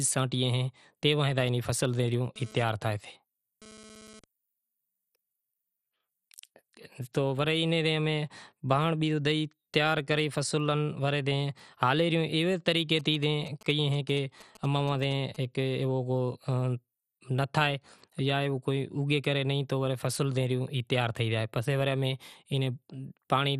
تے وری زائے فصل زکو تھیو تیار تھائے۔ تو ورے بھانڑ بیز تیار کرے فصل ہالریو فصل رے ایوو کو اگے کرے نئیں تو فصل جکو ریو تیار تھائے۔